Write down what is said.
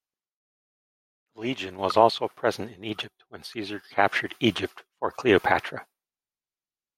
The legion was also present in Egypt, when Caesar captured Egypt for Cleopatra.